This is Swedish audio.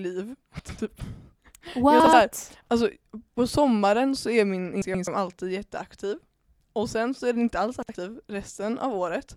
liv. typ. What? Jag är så här, alltså, på sommaren så är min Instagram alltid jätteaktiv och sen så är den inte alls aktiv resten av året.